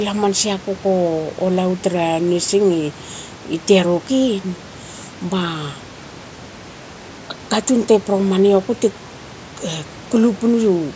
hamansi aku ko lawu tra treining nes i tearoki ba katun te proman ioku te kulupu